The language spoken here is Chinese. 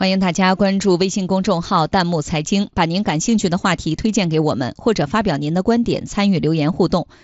欢迎大家关注微信公众号“弹幕财经”，把您感兴趣的话题推荐给我们，或者发表您的观点，参与留言互动。